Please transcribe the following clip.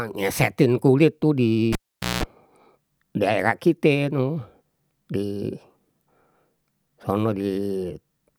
nyesetin kulit itu di daerah kite di no, di sono, di